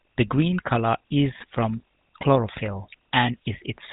The green colour is from chlorophyll, and is itself